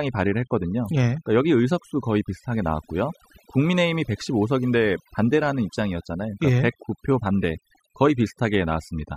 발의를 했거든요. 예. 그러니까 여기 의석수 거의 비슷하게 나왔고요. 국민의힘이 115석인데 반대라는 입장이었잖아요. 그러니까 예. 109표 반대 거의 비슷하게 나왔습니다.